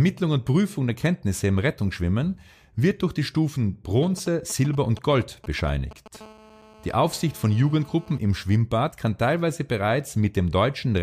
Vermittlung und Prüfung der Kenntnisse im Rettungsschwimmen wird durch die Stufen Bronze, Silber und Gold bescheinigt. Die Aufsicht von Jugendgruppen im Schwimmbad kann teilweise bereits mit dem deutschen